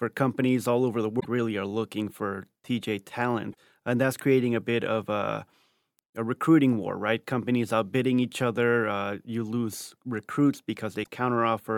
for companies all over the world really are looking for TJ talent, and that's creating a bit of a a recruiting war, right? Companies outbidding each other. Uh, you lose recruits because they counteroffer,